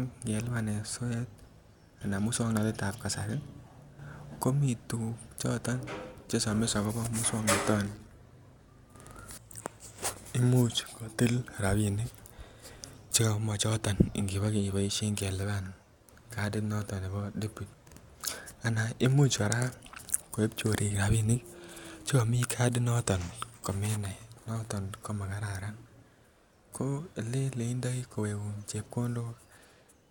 ngelubanen soet anan musuaknotet kasari ko mi tuguk choton che somis akobo musuaknotetab kasari imuch kotil rabinik chemo choton iniboeishen kelubani kadid noton nebo anan imuch kora koib chorik rabinik chemii kadid noton ko menai komakiunen. Ileinda kityo kowegun chebkondok